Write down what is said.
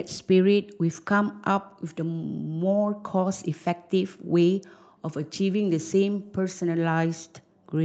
spirit we've come up with a more cost effective way of achieving the same personalised